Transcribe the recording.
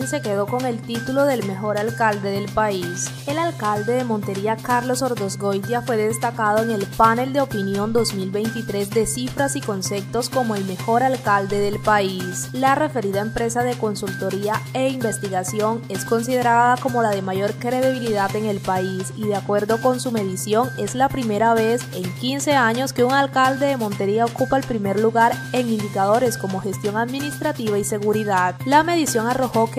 se quedó con el título del mejor alcalde del país. El alcalde de Montería, Carlos Ordosgoitia, fue destacado en el panel de opinión 2023 de cifras y conceptos como el mejor alcalde del país. La referida empresa de consultoría e investigación es considerada como la de mayor credibilidad en el país y de acuerdo con su medición es la primera vez en 15 años que un alcalde de Montería ocupa el primer lugar en indicadores como gestión administrativa y seguridad. La medición arrojó que